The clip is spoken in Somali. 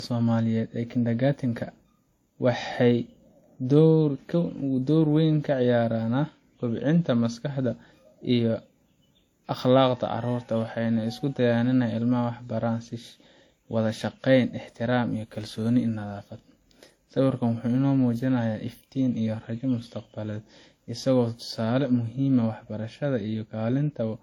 Soomaaliyeed ee kindergarten ka waxay door weyn ka ciyaaraan kobcinta maskaxda iyo akhlaaqda caruurta, waxayna isku dayaan in ilmaha la baro wada shaqeyn, ixtiraam iyo kalsoonida nafta. Sawirkan wuxuu inoo muujinayaa iftiin iyo rajada mustaqbalka, isagoo tusaale u ah muhiimadda waxbarashada iyo kaalinta